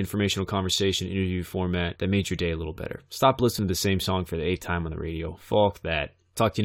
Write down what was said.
informational conversation interview format that made your day a little better. Stop listening to the same song for the eighth time on the radio. Fuck that. Talk to you